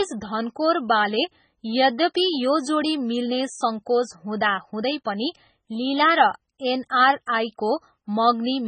धनकोर बाले यद्यपि यो जोडी मिल्ने सङ्कोच हुँदाहुँदै पनि लीला र एनआरआईको मगनी